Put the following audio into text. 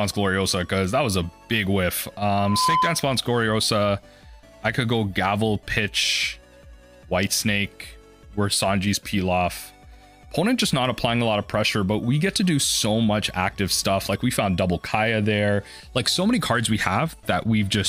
bounce Gloriosa because that was a big whiff. Um, Snake Dance, bounce Gloriosa. I could go Gavel, Pitch, White Snake, where Sanji's Pilaf. Opponent just not applying a lot of pressure, but we get to do so much active stuff. Like we found double Kaya there, like so many cards we have that we've just